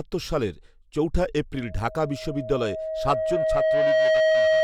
চুয়াত্তর সালের চার এপ্রিল ঢাকা বিশ্ববিদ্যালয়ে সাত জন ছাত্রলীগ নেতা খুন হয়